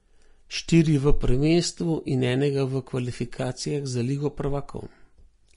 Štiri v prvenstvu in enega v kvalifikacijah za ligo prvakov.